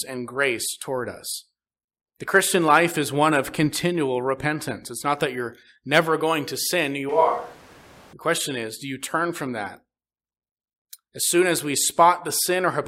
and grace toward us. The Christian life is one of continual repentance. It's not that you're never going to sin, you are. The question is do you turn from that? As soon as we spot the sin or